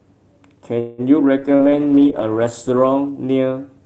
can you recommend me a restaurant near